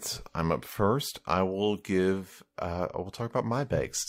Since I'm up first, I will give, uh, I will talk about my bakes.